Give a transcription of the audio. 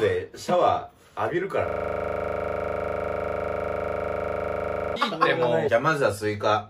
でシャワー浴びるからいいってもうじゃあまずはスイカ